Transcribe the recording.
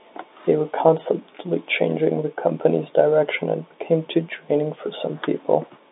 They were constantly changing the company's direction, and it became too draining for some people.